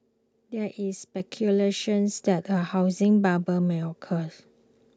there is speculations that a housing bubble may occurs